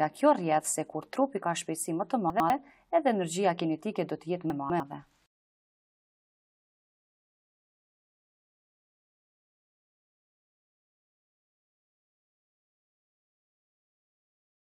Nga kjo rrjedh se kur trupi ka shpejtësi më të madhe, edhe energjia kinetike do të jetë më e madhe.